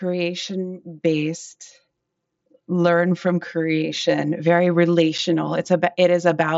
creation based learn from creation very relational it's about it is about